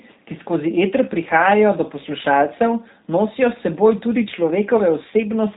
ki skozi eter prihajajo do poslušalcev, nosijo s seboj tudi človekove osebnostne